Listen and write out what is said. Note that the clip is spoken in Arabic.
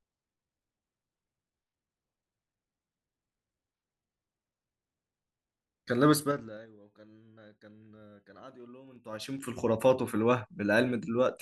كان لابس بدلة أيوة وكان كان كان قاعد يقول لهم أنتوا عايشين في الخرافات وفي الوهم العلم